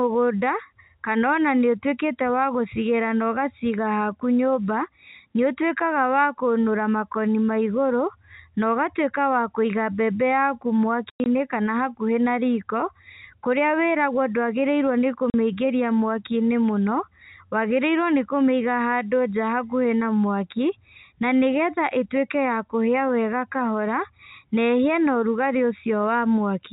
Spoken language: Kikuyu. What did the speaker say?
mũgũnda, kana ona nĩũtuĩkĩte wa gũcigĩra na ũgaciga haku nyũmba, nĩũtuĩkaga wa kũnũra makoni ma igũrũ, na ũgatuĩka wa kũiga mbembe yaku mwakini, kana hakuhĩ na riko, kũrĩa wĩragwo ndwagĩrĩirwo nĩ kũmĩingĩria mwakinĩ mũno, wagĩrĩirwo nĩ kũmĩiga handũ nja hakuhĩ na mwaki, na nĩgetha ituĩke ya kũhĩa wega kahora, na ĩhĩe na ũrugarĩ ũcio wa mwaki.